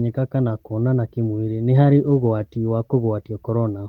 kana kuonana kĩmwĩri nĩharĩ ũgwati wa kũgwatio Korona.